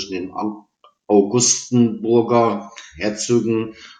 den Augustenburger Herzögen